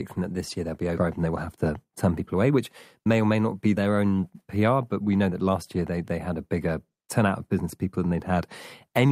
that this year they'll be oversubscribed and they will have to turn people away, which may or may not be their own PR, but we know that last year they, they had a bigger Turnout of business people than they'd had any